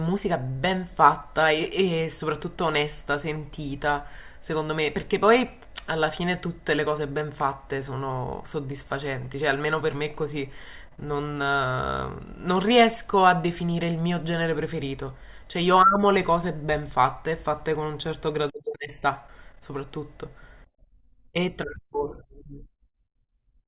musica ben fatta e, e soprattutto onesta, sentita, secondo me, perché poi alla fine tutte le cose ben fatte sono soddisfacenti, cioè almeno per me è così, non, eh, non riesco a definire il mio genere preferito, cioè io amo le cose ben fatte, e fatte con un certo grado di onestà, soprattutto, e trasporto.